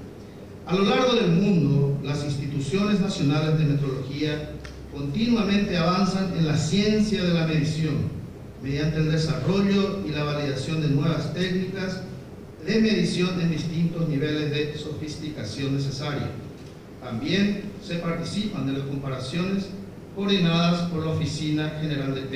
A lo largo del mundo, las instituciones nacionales de metrología continuamente avanzan en la ciencia de la medición, mediante el desarrollo y la validación de nuevas técnicas de medición en distintos niveles de sofisticación necesaria. También se participan de las comparaciones coordinadas por la Oficina General de